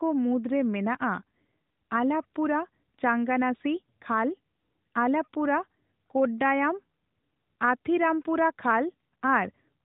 ᱠᱚ ᱢᱩᱫ ᱨᱮ ᱢᱮᱱᱟᱜ ᱟ ᱟᱞᱟᱯᱯᱩᱨᱟᱼᱪᱟᱱᱜᱟᱱᱟᱥᱤ ᱠᱷᱟᱞ, ᱟᱞᱟᱵᱯᱩᱨᱟᱼᱠᱳᱴᱰᱟᱭᱟᱢᱼ ᱟᱛᱷᱤᱨᱟᱢᱯᱩᱨᱟ ᱠᱷᱟᱞ ᱟᱨ